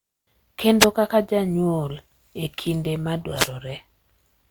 Kendo kaka janyuol e kinde ma dwarore.